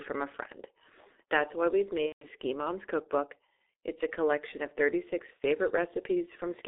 from a friend. That's why we've made Ski Moms Cookbook. It's a collection of 36 favorite recipes from ski